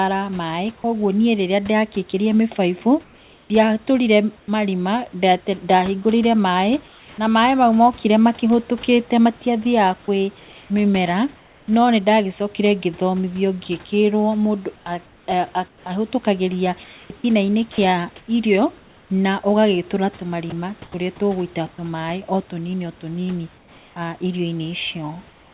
maĩ koguo rĩrĩa ndakĩrire mĩbaibũ ndiatũrire marima ndahingũrĩire maĩ. Maĩ mau mokire mahĩtũkĩte matiathiaga kwĩ mũmera no nĩndacokire ngĩthomithio ngĩkĩrwo mũndũ ahũtũkagĩrio gĩtinainĩ kĩa irio na ũgagĩtũra tũmarima tũrĩa tũgũita tumaĩ o tũnini o tũnini irio -inĩ icio